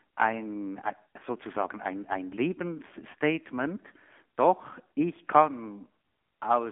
Ein, sozusagen ein, ein Lebensstatement. Doch ich kann aus